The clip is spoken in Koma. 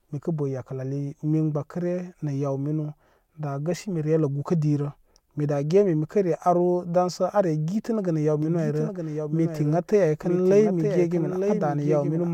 mikə bə yakəl ali men gbəkəre nə yaw minu ɗa gəsiu relə gukə dirə mi də ge min mikə re aru daŋsə are gitənəgə nə yaw minu ayrə mitiŋa a təy ay kən ləynə mi gegen min akə da nə yaw minu